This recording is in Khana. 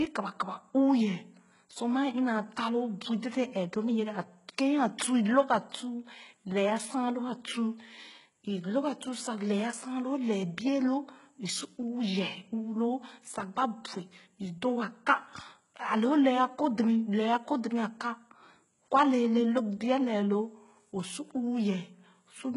i kaba kaba ɔɔ yɛh sor maa ee ina taa loo bui dèdèn ee doo ama i yɛrɛ a kèèn a tūū lōg a tūu lɛ a saen loo a tuū i lōg a tuū sa lɛ a saen loo lɛh bieh i su uū yɛh uū loo sa gba bui i doo aka ale o le̱ a kor deme lɛ akor dɛmɛ aka kwa lɛɛle lōg bieh lee loo o su uū yɛh su